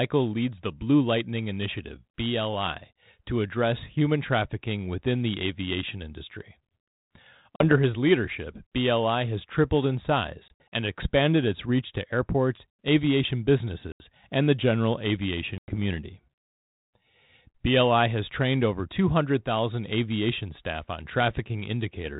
Michael leads the Blue Lightning Initiative, BLI, to address human trafficking within the aviation industry. Under his leadership, BLI has tripled in size and expanded its reach to airports, aviation businesses, and the general aviation community. BLI has trained over 200,000 aviation staff on trafficking indicators